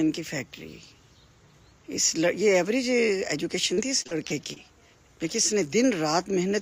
کی فیکٹری اس لڑ یہ ایوریج ایجوکیشن تھی اس لڑکے کی لیکن اس نے دن رات محنت